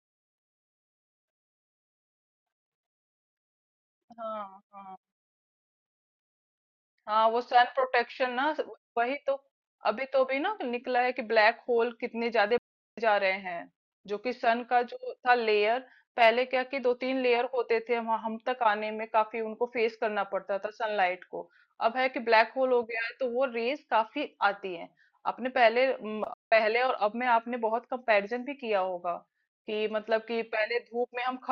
हाँ हाँ हाँ वो सन प्रोटेक्शन ना वही तो अभी तो भी ना निकला है कि ब्लैक होल कितने ज्यादा जा रहे हैं जो कि सन का जो था लेयर पहले क्या कि दो तीन लेयर होते थे हम हम तक आने में काफी उनको फेस करना पड़ता था सनलाइट को अब है कि ब्लैक होल हो गया है तो वो रेज काफी आती है आपने पहले म, पहले और अब में आपने बहुत कंपैरिजन भी किया होगा कि मतलब कि पहले धूप में हम